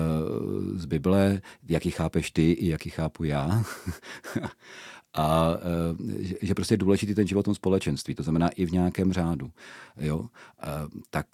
z Bible, jak ji chápeš ty i jak ji chápu já. A že prostě je důležitý ten život v tom společenství, to znamená i v nějakém řádu. Jo? tak